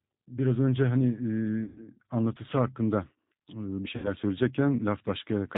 Biraz önce hani e, anlatısı hakkında e, bir şeyler söyleyecekken laf başka yere